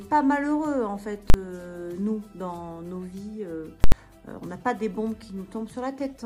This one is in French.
pas malheureux, en fait, euh, nous, dans nos vies. on n'a pas des bombes qui nous tombent sur la tête,